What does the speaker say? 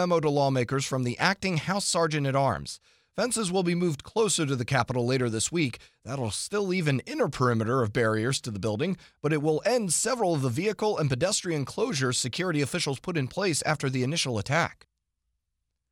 memo to lawmakers from the acting House Sergeant at Arms. Fences will be moved closer to the Capitol later this week. That'll still leave an inner perimeter of barriers to the building, but it will end several of the vehicle and pedestrian closures security officials put in place after the initial attack.